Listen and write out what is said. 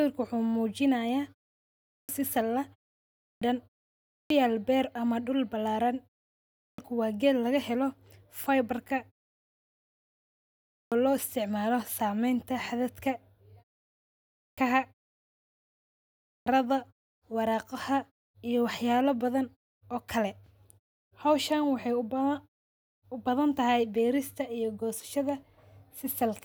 Sawirka wuxu mujinaya geedho sisal aah badan kuyalo beer ama duul balaraan. waa geed lagahelo fibre ka loo isticmalo sameenta hadadka, dararada, waraqaha, iyo waxyaala badhan oo kale. Hawshan waxay u badhantahy beerista iyo goosashada sisal ka.